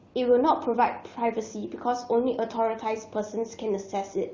it will not private privacy because only authorised persons can access it